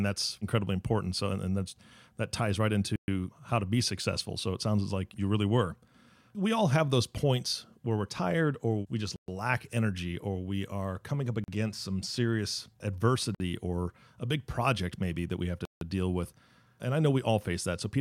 that's incredibly important. So, and, and that's that ties right into how to be successful. So it sounds like you really were. We all have those points where we're tired or we just lack energy or we are coming up against some serious adversity or a big project maybe that we have to deal with. And I know we all face that. So,